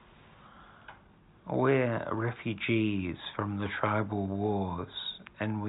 "We're refugees from the tribal wars, and